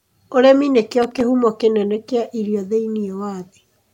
Ũrĩmi nĩkĩo kĩhumo kĩnene kĩa irio thĩinĩ wa thĩ.